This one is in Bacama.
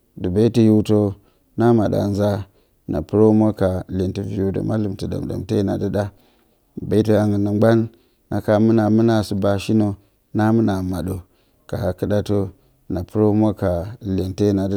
dɨ beetɨ hiwtǝ na maɗǝ a nza na pɨrǝ humwa ka lyentɨ viriw dǝ mallɨmtɨ ɗǝm-ɗǝmte na dɨ ɗa. Beetɨ angɨn nǝ mgban na ka mɨnǝ a mɨna a sɨ bǝ a shinǝ, na mɨnǝ ka haa-kɨɗatǝ, na pɨrǝ humwa ka lyente na dɨ